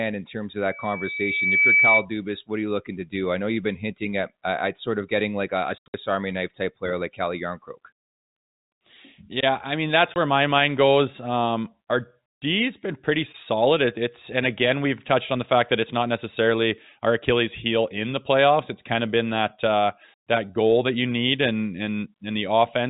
in terms of that conversation? If you're Cal Dubas, what are you looking to do? I know you've been hinting at at sort of getting like a, a Swiss Army knife type player like Calle Järnkrok. Yeah, I mean that's where my mind goes. Um, our D's been pretty solid. it's and again we've touched on the fact that it's not necessarily our Achilles heel in the playoffs. It's kind of been that uh, that goal that you need and and and the offense